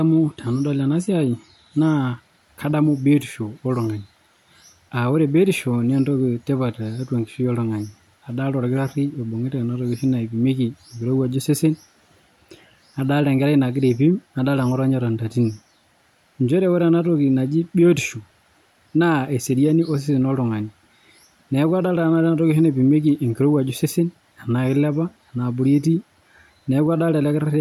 tenadol ena siai, na kadamu biotisho oltungani aa ore biotisho, na entoki etipat tiatua enkishui oltungani, adolta olkitari obungita ena toki oshi naipimieki enkirowuaj osesen, nadolta enkerai nangira apim, nadolta ngotonye etonita tine, njere ore ena toki naji biotisho na eseriani osesen oltungani niaku adolta ena toki oshi naipimieki engirowuaj osesen tena kilepa ena abori eti niaku adolta ele kitari